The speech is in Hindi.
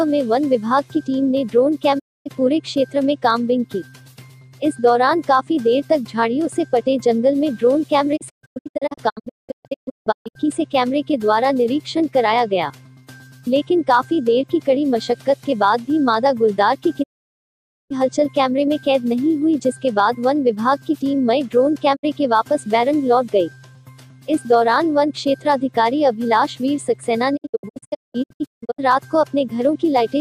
में वन विभाग की टीम ने ड्रोन कैमरे पूरे क्षेत्र में कामबिंग की इस दौरान काफी देर तक झाड़ियों से पटे जंगल में ड्रोन कैमरे से पूरी तरह कामबिंग करते हुए बारीकी से कैमरे के द्वारा निरीक्षण कराया गया लेकिन काफी देर की कड़ी मशक्कत के बाद भी मादा गुलदार की हलचल कैमरे में कैद नहीं हुई जिसके बाद वन विभाग की टीम मई ड्रोन कैमरे के वापस बैरन लौट गई इस दौरान वन क्षेत्राधिकारी अभिलाष वीर सक्सेना ने लोगों से अपील की कि वह रात को अपने घरों की लाइटें